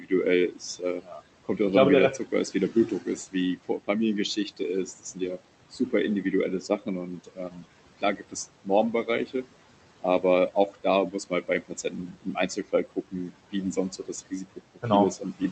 individuell. Es äh, ja. kommt ja auch an, wie der Zucker ist, wie der Blutdruck ist, wie Familiengeschichte ist. Das sind ja super individuelle Sachen und ähm, klar gibt es Normbereiche, aber auch da muss man halt beim Patienten im Einzelfall gucken, wie denn sonst so das Risikoprofil genau. ist und wie die anderen